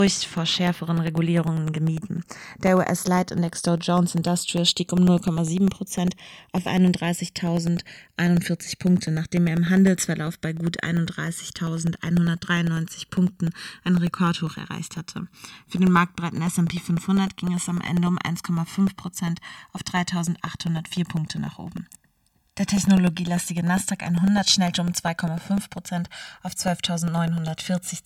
Furcht vor schärferen Regulierungen gemieden. Der us Light Index Dow Jones Industrial stieg um 0,7 Prozent auf 31.041 Punkte, nachdem er im Handelsverlauf bei gut 31.193 Punkten ein Rekordhoch erreicht hatte. Für den marktbreiten S&P 500 ging es am Ende um 1,5 Prozent auf 3.804 Punkte nach oben. Der technologielastige Nasdaq 100 schnellte um 2,5 Prozent auf 12.940